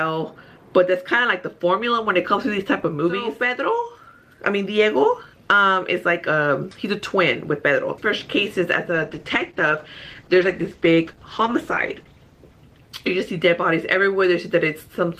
jail. But that's kind of like the formula when it comes to these type of movies. So, Pedro, I mean Diego, um, is like, um, he's a twin with Pedro. First cases as a detective, there's like this big homicide. You just see dead bodies everywhere. There's that it's some